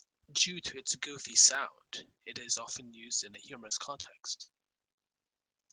Due to its "goofy" sound, it is often used in a humorous context.